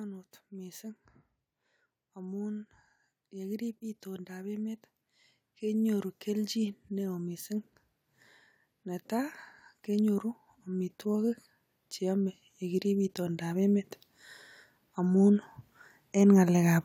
komonut mising, amun ye kirib itondab emet kenyoru kelchin neo mising. Netai kenyoru amitwogik cheyome ye kirib itondab emet amun en ng'alek ab